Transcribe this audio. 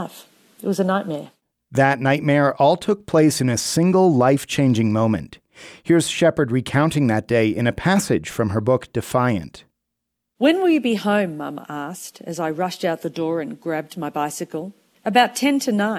life. It was a nightmare. That nightmare all took place in a single life changing moment. Here's Shepherd recounting that day in a passage from her book Defiant. When will you be home? Mum asked as I rushed out the door and grabbed my bicycle. About 10 to night,